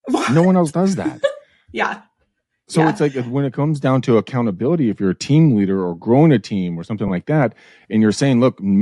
What? No one else does that. yeah. So yeah. it's like uh, when it comes down to accountability, if you're a team leader or growing a team or something like that, and you're saying, look,